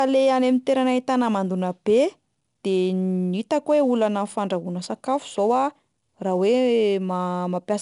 le any amin'ny toerana ahitana hamandoana be, de n- ny hitako hoe olana amin'ny fandrahoana sakafo zao a raha hoe ma- mampiasa